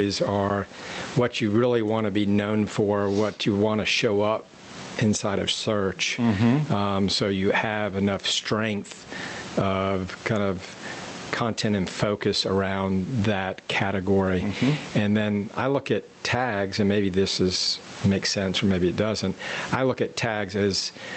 are what you really want to be known for, what you want to show up inside of search. Mm-hmm. Um, so you have enough strength of kind of content and focus around that category. Mm-hmm. And then I look at tags, and maybe this is makes sense or maybe it doesn't. I look at tags as